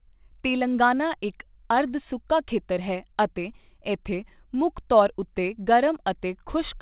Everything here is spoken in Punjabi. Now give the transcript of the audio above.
ਤੇਲੰਗਾਨਾ ਇੱਕ ਅਰਧ ਸੁੱਕਾ ਖੇਤਰ ਹੈ ਅਤੇ ਇੱਥੇ ਮੁੱਖ ਤੌਰ ਉੱਤੇ ਗਰਮ ਅਤੇ ਖੁਸ਼ਕ